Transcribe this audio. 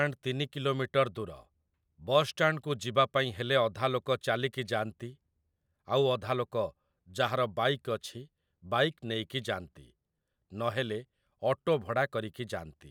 ତିନି କିଲୋମିଟର ଦୂର । ବସଷ୍ଟାଣ୍ଡକୁ ଯିବାପାଇଁ ହେଲେ ଅଧାଲୋକ ଚାଲିକି ଯାଆନ୍ତି ଆଉ ଅଧାଲୋକ ଯାହାର ବାଇକ୍ ଅଛି ବାଇକ୍ ନେଇକି ଯାଆନ୍ତି, ନହେଲେ ଅଟୋ ଭଡ଼ା କରିକି ଯାଆନ୍ତି ।